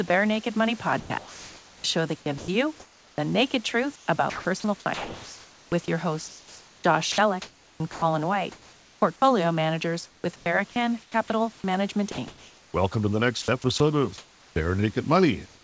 Barenaked Money Podcast, the show that gives you the naked truth about personal finance, with your hosts, Josh Sheluk and Colin White, portfolio managers with Verecan Capital Management Inc. Welcome to the next episode of Barenaked Money,